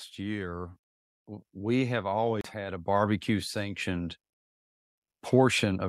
year, we have always had a barbecue sanctioned portion of